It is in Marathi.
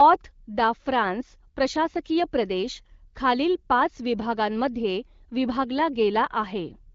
ऑत दा फ्रान्स प्रशासकीय प्रदेश खालील पाच विभागांमध्ये विभागला गेला आहे.